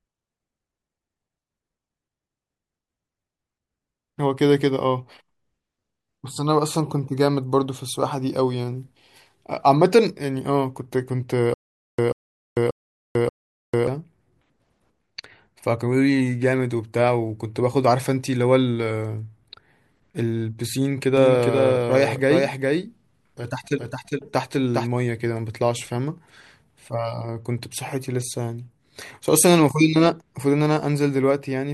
هو كده كده اه بس انا اصلا كنت جامد برضو في السباحة دي قوي يعني ع- عامة يعني اه كنت كنت اصلا وبتاع فكانوا بيقولوا لي جامد وبتاع وكنت باخد عارفة انتي اللي هو ال- البسين كده رايح جاي تحت ال- تحت المية كده ما بطلعش فاهمة فكنت بصحتي لسه يعني بس اصلا انا المفروض ان انا المفروض ان انا انزل دلوقتي يعني